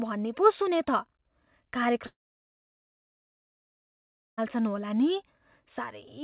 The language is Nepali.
भन्ने पो सुनेँ त। कार्यक्रम सम्हाल्छन् होला नि? साह्रै